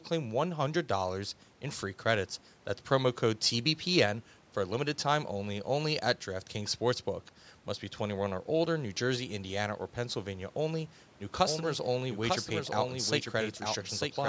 claim $100 in free credits. That's promo code TBPN for a limited time only, only at DraftKings Sportsbook. Must be 21 or older, New Jersey, Indiana, or Pennsylvania only. New customers only. Wager paid out and site credits. Restrictions apply.